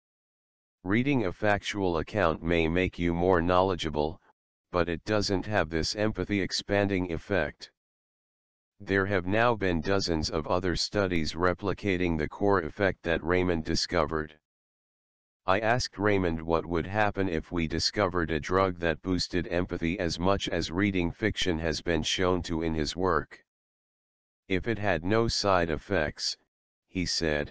Reading a factual account may make you more knowledgeable, but it doesn't have this empathy expanding effect. There have now been dozens of other studies replicating the core effect that Raymond discovered. I asked Raymond what would happen if we discovered a drug that boosted empathy as much as reading fiction has been shown to in his work. If it had no side effects, he said,